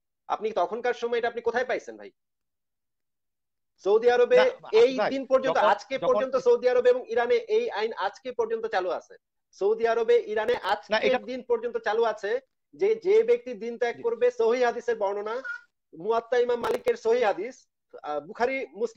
আপনি তখনকার সময় এটা আপনি কোথায় পাইছেন ভাই সৌদি আরবে এই দিন পর্যন্ত আজকে পর্যন্ত সৌদি আরবে এবং ইরানে এই আইন আজকে পর্যন্ত চালু আছে সৌদি আরবে ইরানে আজকে দিন পর্যন্ত চালু আছে যে যে ব্যক্তি দিন ত্যাগ করবে সহি হাদিসের বর্ণনা মুয়াত্তা ইমাম মালিকের সহি হাদিস বুখারি